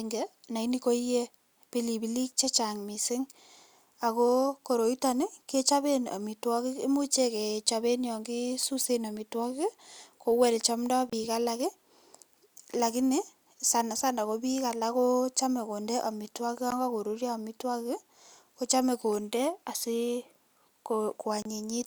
akeng'e lakini koiye pilipilik chechang mising ak ko koroiton kechoben amitwokik imuche kechoben yoon kisusen amitwokik kouu elechomndo biik alak lakini sana sana ko biik alak kochome konde amitwokik yoon kokorurio amitwokik kochome konde asii kwanyinyit